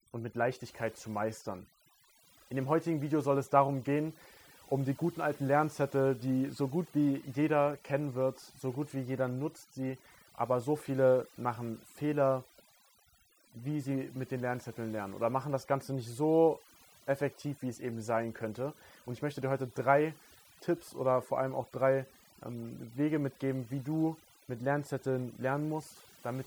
und mit Leichtigkeit zu meistern. In dem heutigen Video soll es darum gehen, um die guten alten Lernzettel, die so gut wie jeder kennen wird, so gut wie jeder nutzt sie, aber so viele machen Fehler, wie sie mit den Lernzetteln lernen oder machen das Ganze nicht so effektiv, wie es eben sein könnte. Und ich möchte dir heute drei Tipps oder vor allem auch drei ähm, Wege mitgeben, wie du mit Lernzetteln lernen musst, damit